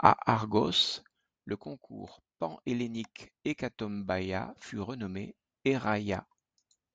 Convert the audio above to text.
À Argos, le concours panhellénique Hécatombaia fut renommé Héraia.